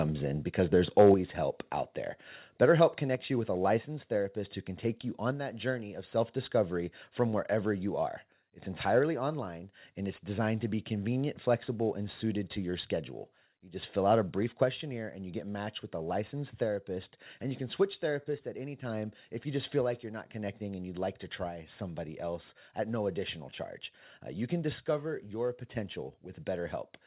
comes in because there's always help out there. BetterHelp connects you with a licensed therapist who can take you on that journey of self discovery from wherever you are. It's entirely online and it's designed to be convenient, flexible, and suited to your schedule. You just fill out a brief questionnaire and you get matched with a licensed therapist. And you can switch therapists at any time if you just feel like you're not connecting and you'd like to try somebody else at no additional charge. Uh, you can discover your potential with BetterHelp.